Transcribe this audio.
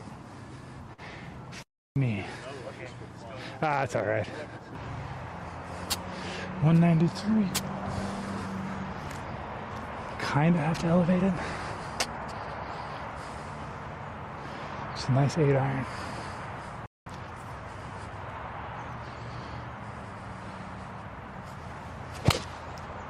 Ah, it's all right. 193. Kind of have to elevate it. It's a nice eight iron.